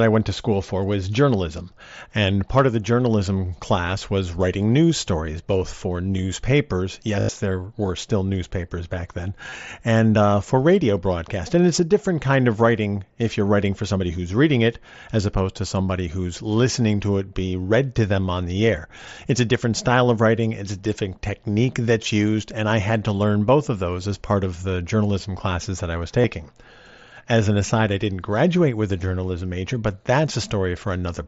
I went to school for was journalism. And part of the journalism class was writing news stories, both for newspapers. Yes, there were still newspapers back then, and uh, for radio broadcast. And it's a different kind of writing if you're writing for somebody who's reading it, as opposed to somebody who's listening to it be read to them on the air. It's a different style of writing, it's a different technique that's used, and I had to learn both of those as part of the journalism classes that I was taking. As an aside, I didn't graduate with a journalism major, but that's a story for another